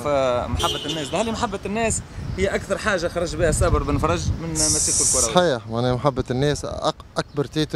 آه، محبه الناس ظهر محبه الناس هي اكثر حاجه خرج بها صابر بن فرج من مسيرته الكرويه صحيح معناها محبه الناس اكبر تيتر